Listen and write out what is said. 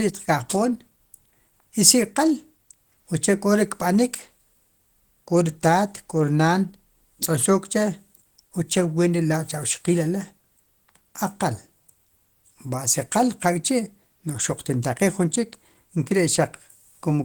ri' xtiqka'jpoom, i sik'qaal uche' k'ore kb'anik, k're taat k'ore naan, ktzonxook che' uche' ween re' la' chu awqiil ala' a qal va si qaal qalk'chi' no'j xuq xtin taqiij jun chiik, nkere'xaq che